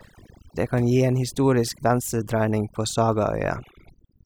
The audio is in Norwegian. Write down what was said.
Det kan gi en historisk venstredreining på sagaøya.